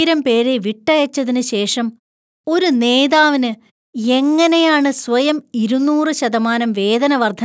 പേരെ വിട്ടയച്ചതിന് ശേഷം ഒരു നേതാവിന് എങ്ങനെയാണ് സ്വയം ഇരുന്നൂറ് ശതമാനം വേതന